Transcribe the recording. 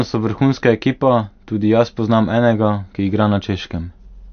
so vrhunska ekipa, tudi jaz poznam enega, ki igra na Češkem.